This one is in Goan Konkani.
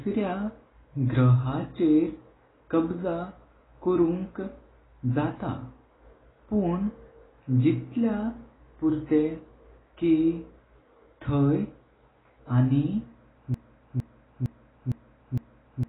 दूसऱ्या गृहाचेर कब्जा करुंक जाता पण जितल्या पुरतेह की तय। आनि